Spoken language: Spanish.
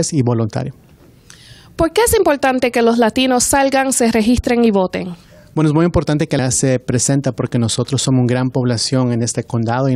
y voluntario. ¿Por qué es importante que los latinos salgan, se registren y voten? Bueno, es muy importante que se presenta porque nosotros somos una gran población en este condado y